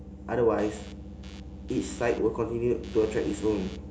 otherwise each site will continue to attract its own